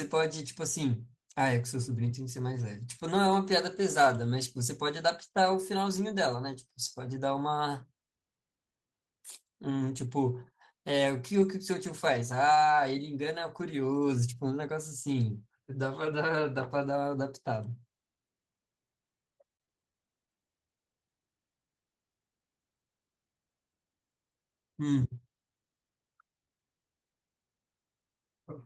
pode, tipo assim. Ah, é que seu sobrinho tem que ser mais leve. Tipo, não é uma piada pesada, mas tipo, você pode adaptar o finalzinho dela, né? Tipo, você pode dar uma Hum, tipo, é, o que, o que o seu tio faz? Ah, ele engana o curioso, tipo, um negócio assim. Dá pra dar, dá pra dar uma adaptada. Hum,